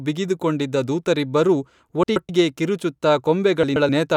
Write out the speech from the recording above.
ಬಿಗಿದುಕೊಂಡಿದ್ದ ದೂತರಿಬ್ಬರೂ ಒಟ್ಟಿಗೆ ಕಿರುಚುತ್ತಾ ಕೊಂಬೆಗಳಲ್ಲಿ ನೇತಾಡ